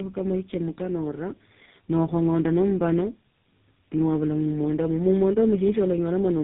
ikholekho nechemka nora nokhongonda ne mbano nowabula mmunda irio ne munda imo sindu sio onyolamo ne